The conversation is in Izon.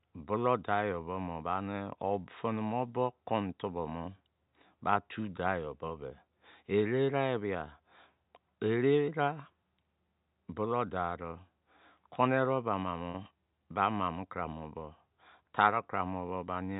bolou da yọ bọ mọ bani ọ fi̱ni mo bo konẹ tụbọu̱ ba tuu da yọ bo̱ be̱. Ere raụ e bịa, ererau̱ bọlọu daa dọ, kọnẹ erewoubaụ ma mọ, ba maa mo. Kara mno bọ, taarọ karamọ bọ ba